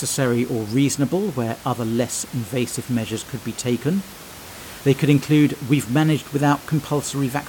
necessary or reasonable, where other less invasive measures could be taken. They could include we've managed without compulsory